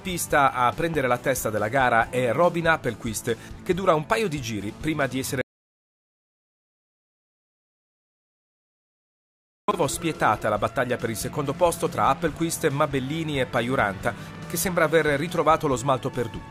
pista, a prendere la testa della gara è Robin Appelquist, che dura un paio di giri prima di essere nuovo spietata la battaglia per il secondo posto tra Appelquist, Mabellini e Paiuranta, che sembra aver ritrovato lo smalto perduto.